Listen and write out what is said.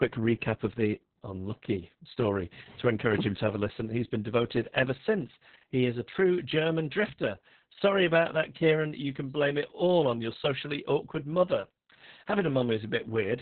recap of the unlucky story to encourage him to have a listen. He's been devoted ever since. He is a true German drifter. Sorry about that, Kieran. You can blame it all on your socially awkward mother. Having a mum who's a bit weird